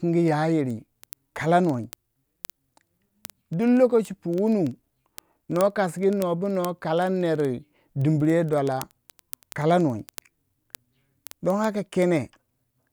kingi ya yiri kalanoi lokoci nor kasiyu nor bu nor kasan nere kalanuwei